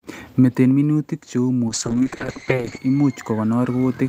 Meten minutik cheu mosongik ak Beek imuch kogonor kutik